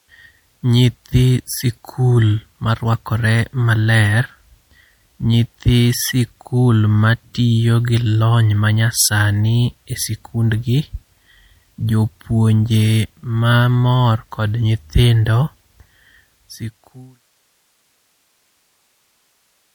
Nyithi sikul marwakore maler. Nyithi sikul matiyo gi lony ma nyasani e sikundgi. Jopuonje mamor kod nyithindo. Sikul moger maber.